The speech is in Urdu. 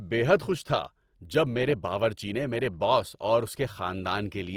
بے حد خوش تھا جب میرے باورچی نے میرے باس اور اس کے خاندان کے لیے